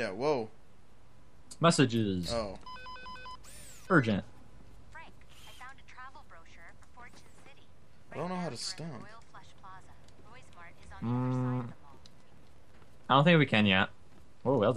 Yeah. Whoa. Messages. Oh. Urgent. Frank, I found a travel brochure for Fortune City. Right I don't know how to stomp. Mm. I don't think we can yet. Oh, well